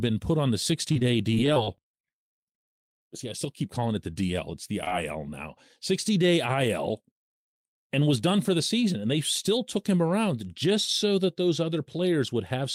been put on the 60 day DL see, I still keep calling it the DL. It's the IL now. 60 day IL and was done for the season. And they still took him around just so that those other players would have